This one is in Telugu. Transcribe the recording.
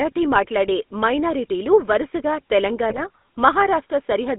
మరాఠీ మాట్లాడే మైనారిటీలు వరుసగా తెలంగాణ, మహారాష్ట్ర సరిహద్దుల